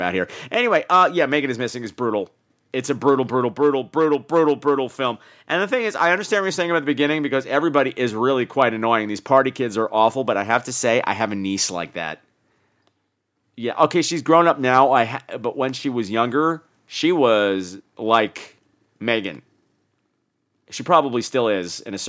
about here. Anyway, uh, yeah, Megan is missing is brutal. It's a brutal, brutal, brutal, brutal, brutal, brutal film. And the thing is, I understand what you're saying about the beginning because everybody is really quite annoying. These party kids are awful, but I have to say, I have a niece like that. Yeah, okay, she's grown up now. I ha- but when she was younger, she was like Megan. She probably still is in a